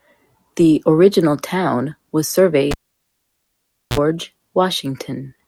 The original town was surveyed George Washington.